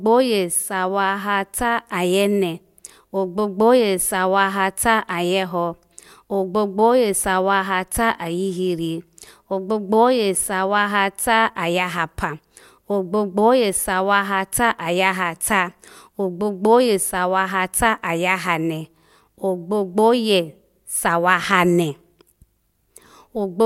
oye sa wahata ayene, ogbogbo oye sa wahata ayeho, ogbogbo oye sa wahata ayihiri, ogbogbo oye sa wahata ayahapa, ogbogbo oye sa wahata ayahata, ogbogbo oye sa wahata ayahane, ogbogbo oye sa wahane, ogbogbo